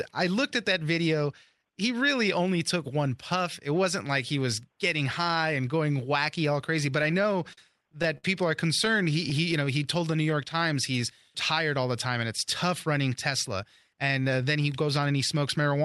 I looked at that video. He really only took one puff. It wasn't like he was getting high and going wacky all crazy, but I know that people are concerned. He, he you know, he told the New York Times he's tired all the time and it's tough running Tesla and uh, then he goes on and he smokes marijuana